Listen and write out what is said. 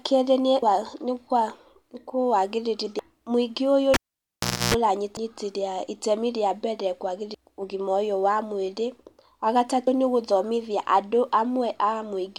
kerĩ nĩ kũwagĩrithia mũingĩ ũyũ ũranyita itemi rĩa mbere kwagĩrithia ũgima ũyũ wa mwĩrĩ, wa gatatũ nĩ gũthomithia andũ amwe a mũingĩ